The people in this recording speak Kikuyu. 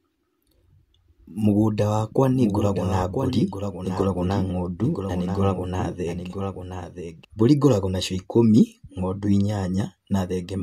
Mũgũnda wakwa nĩ ngoragwo na mbũri, nĩ ngoragwo na ng'ondu na nĩ ngoragwo na thenge. Mburĩ ngoragwo nacio ikũmi, ngondu inyanya na thenge